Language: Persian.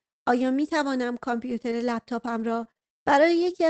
آیا می توانم کامپیوتر لپتاپم را برای یکی